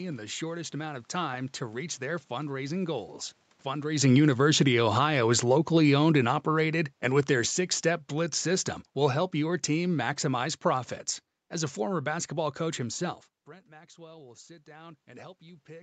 in the shortest amount of time to reach their fundraising goals. Fundraising University Ohio is locally owned and operated, and with their six step blitz system, will help your team maximize profits. As a former basketball coach himself, Brent Maxwell will sit down and help you pick,